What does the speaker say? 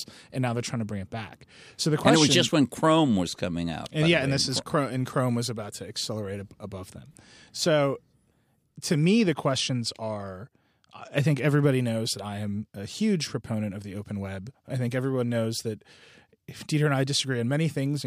and now they're trying to bring it back. So the question and it was just when Chrome was coming out, and yeah, and this is Chrome, and Chrome was about to accelerate above them. So to me, the questions are. I think everybody knows that I am a huge proponent of the open web. I think everyone knows that Dieter and I disagree on many things,